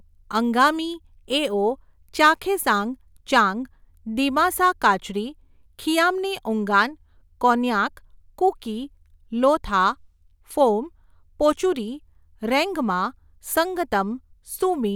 Angami, Ao, Chakhesang, Chang, Dimasa Kachari, Khiamniungan, Konyak, Kuki, Lotha, Phom, Pochury, Rengma, Sangtam, Sumi,